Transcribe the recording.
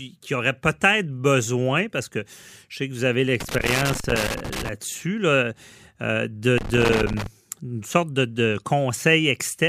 qui, auraient peut-être besoin, parce que je sais que vous avez l'expérience euh, là-dessus, là, euh, de, une sorte de, de conseil externe